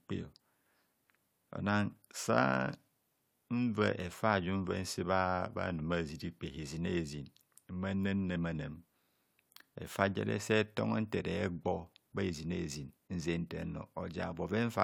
on sanva efa ajum nva nse bhanumea'zirikpe hezina'hezin mmana namanam efa jere se tama nta eregbor bha hezina hezin nzen tan nor oja bhoven